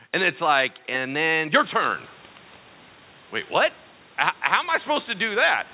And it's like, and then your turn. Wait, what? How am I supposed to do that?